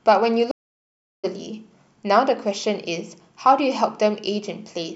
but when you look elderly now the question is how do you help them to age in place